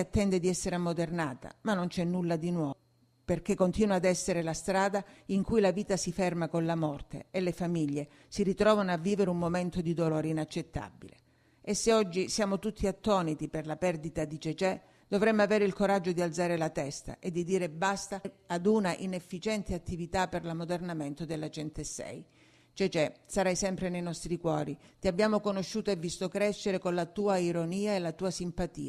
attende di essere ammodernata, ma non c'è nulla di nuovo, perché continua ad essere la strada in cui la vita si ferma con la morte e le famiglie si ritrovano a vivere un momento di dolore inaccettabile. E se oggi siamo tutti attoniti per la perdita di Gegè, dovremmo avere il coraggio di alzare la testa e di dire basta ad una inefficiente attività per l'ammodernamento della gente 6 Cece, sarai sempre nei nostri cuori. Ti abbiamo conosciuto e visto crescere con la tua ironia e la tua simpatia,